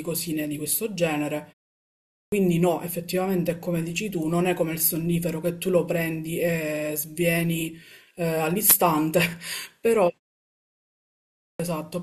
cosine di questo genere. quindi no, effettivamente è come dici tu, non è come il sonnifero che tu lo prendi e svieni eh, all'istante, però esatto,